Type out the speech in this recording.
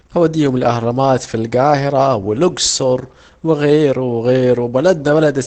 هوديهم الأهرامات في الجاهرة والاجصر وغيره وغيره، بلادنا بلد